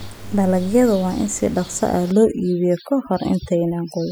Dalagyada waa in si dhakhso ah loo iibiyaa ka hor intaanay qudhun.